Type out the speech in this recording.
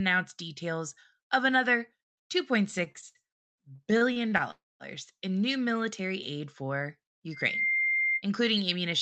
announced details of another $2.6 billion in new military aid for Ukraine including ammunition